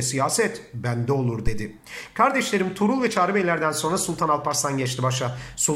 siyaset bende olur dedi. Kardeşlerim Turul ve Çağrı Beylerden sonra Sultan Alparslan geçti başa. Sultan